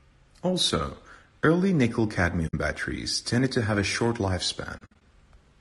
Also, early NiCad batteries tended to have a short lifespan.